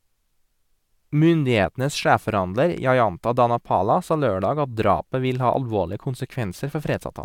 Myndighetenes sjefforhandler, Jayantha Dhanapala, sa lørdag at drapet vil ha alvorlige konsekvenser for fredsavtalen.